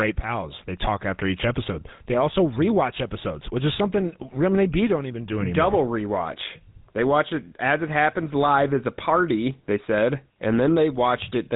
pals. They talk after each episode. They also rewatch episodes, which is something and AB don't even do anymore. Double rewatch. They watch it as it happens live as a party, they said, and then they watched it the